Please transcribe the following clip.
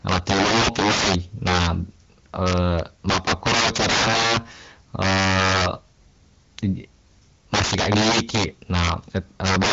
mattalimommo kiq uwai na mappakoro carana massikaq gigi kiq na